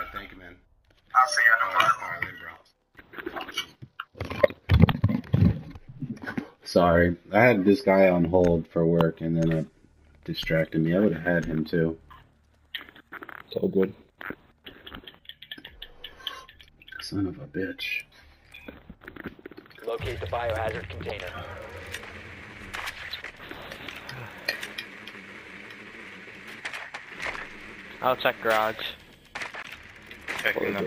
bro. thank you, man. I'll see you at the right, Alright, later, bro. Sorry, I had this guy on hold for work, and then it distracted me. I would have had him too. It's all good. Son of a bitch. Locate the biohazard container. I'll check garage. Checking up